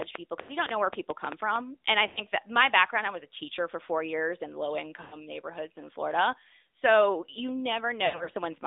people because you don't know where people come from and i think that my background i was a teacher for four years in low income neighborhoods in florida so you never know where someone's